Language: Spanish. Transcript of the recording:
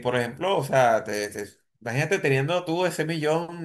por ejemplo, o sea, te- te- imagínate teniendo tú ese millón